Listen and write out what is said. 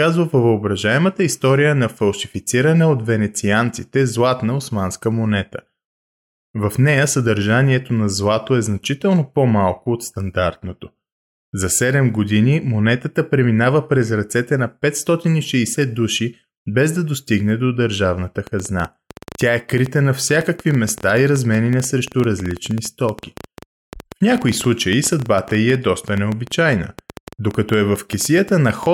въображаемата история на фалшифициране от венецианците златна османска монета. В нея съдържанието на злато е значително по-малко от стандартното. За 7 години монетата преминава през ръцете на 560 души без да достигне до държавната хазна. Тя е крита на всякакви места и разменена срещу различни стоки. В някои случаи съдбата й е доста необичайна. Докато е в кесията на